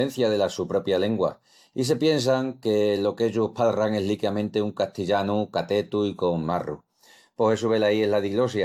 dela su propia lengua, i se piensan que lo qu'ellus palran es liquiamenti un castillanu catetu i con marrus. Pos essu velaí es la diglosia,